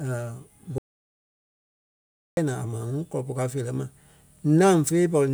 naa a maa ŋuŋ kɔlɔ puu káo feerɛ ma. Ńâŋ fé pɔri